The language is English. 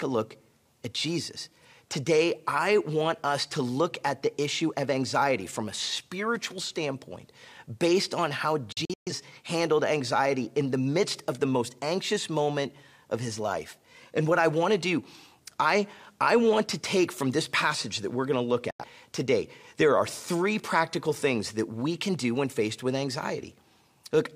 a look at Jesus. Today, I want us to look at the issue of anxiety from a spiritual standpoint based on how Jesus handled anxiety in the midst of the most anxious moment of his life. And what I want to do, I, I want to take from this passage that we're going to look today, there are three practical things that we can do when faced with anxiety. Look,